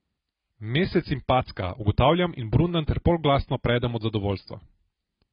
Mesec in packa, ugotavljam in brundam ter polglasno predem od zadovoljstva.